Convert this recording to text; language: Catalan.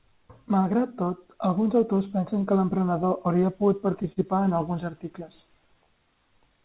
Malgrat tot, alguns autors pensen que l'emperador hauria pogut participar en alguns articles.